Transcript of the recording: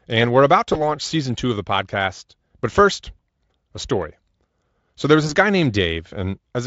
and we're about to launch season two of the podcast. But first, a story. So there was guy named Dave, and as